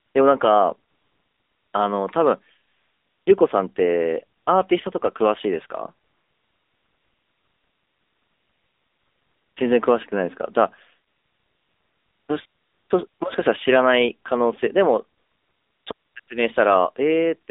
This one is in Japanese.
でもなんか、あの、多分、ゆうこさんってアーティストとか詳しいですか全然詳しくないですかだから、ちょもしかしたら知らない可能性、でも説明したら、えーって